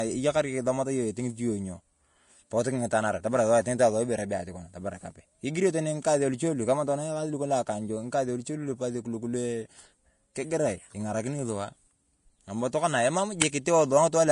isomat yong iting’it nyo. Bot king’itanarae, eting’itae sua ibere bee atii konaa. Igirio teni ng’ikasea luche luakanjoo, ng’akosea luche lu pasiyek luku kigirae ing’arakinoi sua. Ari boo tonaa emam jik iteo sua ng'itung'a lua